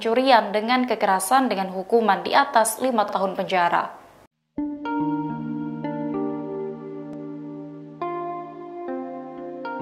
pencurian dengan kekerasan dengan hukuman di atas lima tahun penjara.